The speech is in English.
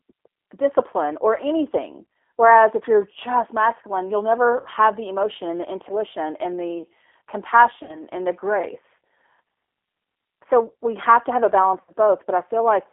discipline or anything. Whereas if you're just masculine, you'll never have the emotion and the intuition and the compassion and the grace. So we have to have a balance of both, but I feel like